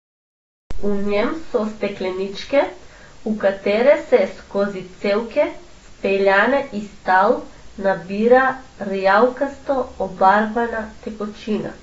V njem so stekleničke, v katere se skozi cevke, speljane iz tal, nabira rjavkasto obarvana tekočina.